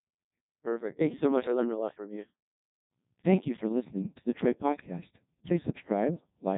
perfect thank you so much i learned a lot from you thank you for listening to the TROI podcast please subscribe